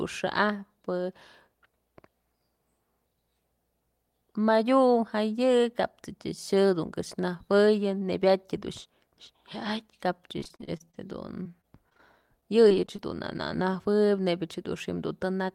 xa'axpë, madyu ja'a yë kap sëch xë dun këx nëjuëyë nebyat dun xa'atyë kap ëch este dun yëyëch ëch dun na